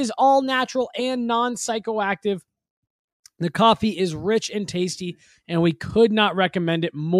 is all natural and non psychoactive. The coffee is rich and tasty, and we could not recommend it